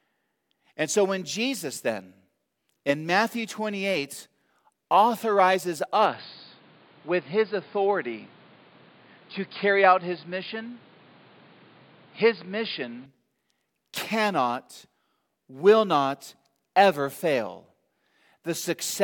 And so when Jesus then, in Matthew 28, authorizes us with his authority to carry out his mission, his mission cannot, will not, ever fail. The success